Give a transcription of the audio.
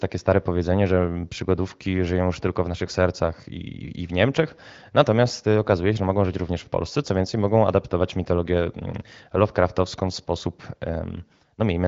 takie stare powiedzenie, że przygodówki żyją już tylko w naszych sercach i, i w Niemczech, natomiast y, okazuje się, że mogą żyć również w Polsce. Co więcej, mogą adaptować mitologię mm, Lovecraftowską w sposób, no miejmy